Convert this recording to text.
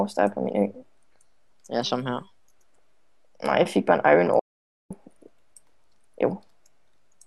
års, der er på min ø. Ja, som her. Nej, jeg fik bare en iron over Jo.